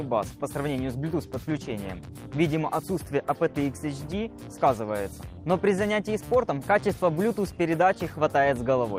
бас по сравнению с Bluetooth подключением. Видимо, отсутствие aptX а HD сказывается. Но при занятии спортом качество Bluetooth передачи хватает с головой.